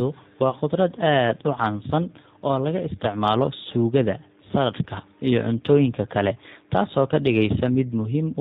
waa khudrad aad u caansan oo laga isticmaalo suugada, saladhka, iyo cuntooyinka kale, taasoo ka dhigaysa mid muhiim